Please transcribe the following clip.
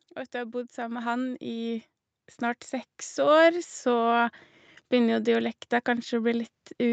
Og etter å ha bodd sammen med han i snart seks år så begynner jo dialekten kanskje å bli litt